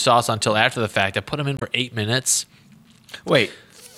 sauce until after the fact. I put them in for eight minutes. Wait, from